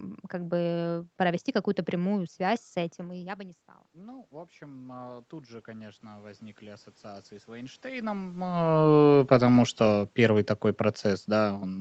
как бы провести какую-то прямую связь с этим, и я бы не стала. Ну, в общем, а, тут же, конечно, возникли ассоциации с Вайнштейном, а, потому что первый такой процесс, да, он